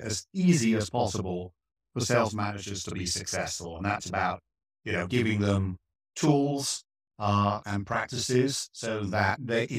as easy as possible for sales managers to be successful. And that's about, you know, giving them tools uh, and practices so that they, it